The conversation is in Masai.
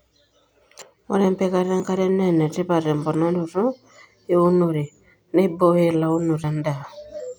ore empikata enkare naa enetipat te mponaroto eeunore naibooyo rlaunoto edaa